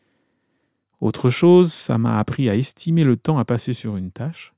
Autre chose, ça m'a appris à estimer le temps à passer sur une tâche.